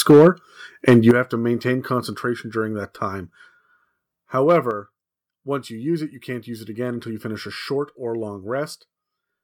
score, and you have to maintain concentration during that time However, once you use it, you can't use it again until you finish a short or long rest.